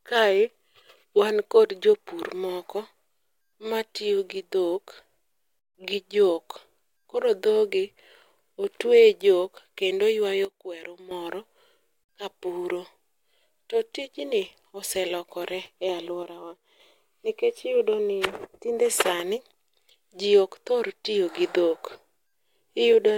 Kae wan kod jopur moko matiyo gi dhok gi jok, koro dhogi otwe e jok kendo ywayo kweru moro kapuro. To tijni oselokore e alworawa, nikech iyudoni tinde sani ji ok thor tiyo gi dhok, iyudoni